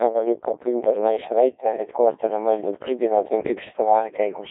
aga lükkab ümber naise väite, et koertele mõeldud krõbinad on küpsiste vahekäigus.